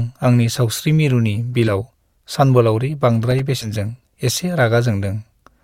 आंनि सावस्रि मिरुनि बिलाव सानबोलावरि बांद्राय बेसेनजों एसे रागा जोंदों,